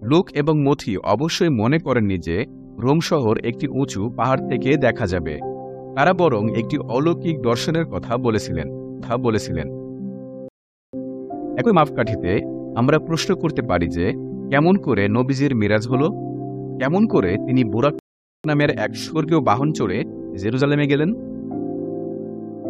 লোক এবং মথি অবশ্যই মনে করেননি যে রোম শহর একটি উঁচু পাহাড় থেকে দেখা যাবে তারা বরং একটি অলৌকিক দর্শনের কথা বলেছিলেন একই মাপকাঠিতে আমরা প্রশ্ন করতে পারি যে কেমন করে নবীজির মিরাজ হল কেমন করে তিনি বুরাক নামের এক স্বর্গীয় বাহন চড়ে জেরুজালেমে গেলেন